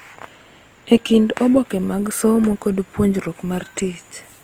E kind oboke mag somo kod puonjruok mar tich.